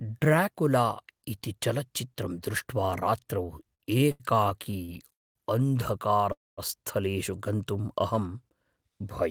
Dracula इति चलच्चित्रं दृष्ट्वा रात्रौ एकाकी अन्धकारस्थलेषु गन्त्तुम् अहं